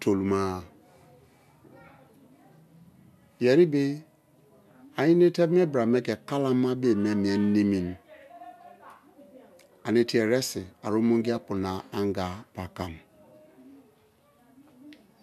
tolu ma-a. Yeri be a enete mi bra me ke kala ama-a bi̱i̱ me, nimim ane tie eresin a omongipu na anga pakam